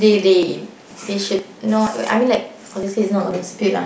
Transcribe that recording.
they they they should not I mean like obviously it's not going to spill lah